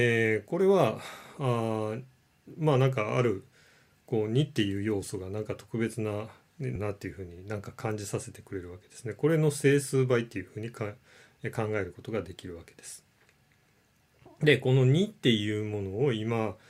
えー、これはあまあなんかあるこう2っていう要素がなんか特別なななっていうふうになんか感じさせてくれるわけですね。これの整数倍っていうふうに考えることができるわけです。でこの2っていうものを今、